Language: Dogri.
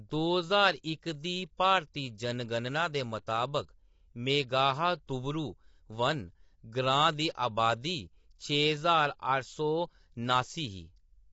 दो ज्हार इक दी भारती जनगणना दे मताबक, मेघाहातुबुरु वन ग्रांऽ दी अबादी छे ज्हार अट्ठ सौ नास्सीं ही।